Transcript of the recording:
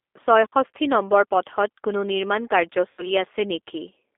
ছয়ষষ্ঠি নম্বৰ পথত কোনো নিৰ্মাণকাৰ্য চলি আছে নেকি